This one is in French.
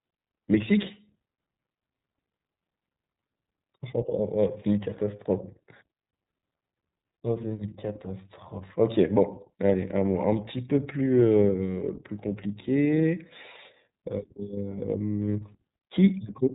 Mexique? Oh, oh, oh, c'est une catastrophe. Oh, c'est une catastrophe. Ok, bon, allez, à moi. Un petit peu plus, euh, plus compliqué. Euh, euh, qui, a co-